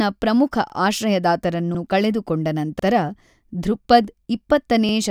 ಪ್ರಮುಖ ಆಶ್ರಯದಾತರನ್ನು ಕಳೆದುಕೊಂಡ ನಂತರ, ಧ್ರುಪದ್ ಇಪ್ಪತ್ತನೇ